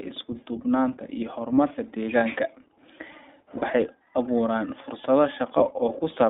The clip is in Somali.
isku duubnanta, iyo horumarka deegaanka. Waxay abuuraan fursado shaqo oo ku